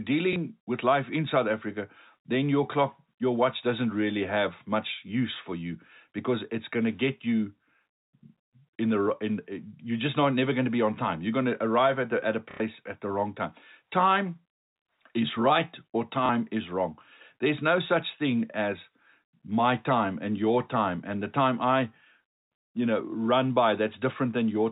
dealing with life in South Africa, then your clock, your watch doesn't really have much use for you because it's going to get you in the in you're just not never going to be on time. You're going to arrive at the, at a place at the wrong time. Time is right or time is wrong. There's no such thing as my time and your time and the time I you know run by that's different than your